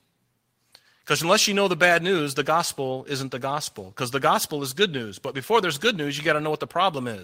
Because unless you know the bad news, the gospel isn't the gospel. Because the gospel is good news. But before there's good news, you got to know what the problem